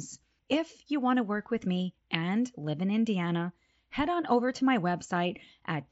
If you want to work with me and live in Indiana, head on over to my website at